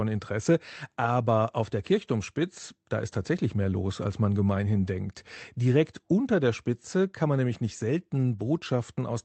von Interesse. Aber auf der Kirchturmspitz, da ist tatsächlich mehr los, als man gemeinhin denkt. Direkt unter der Spitze kann man nämlich nicht selten Botschaften aus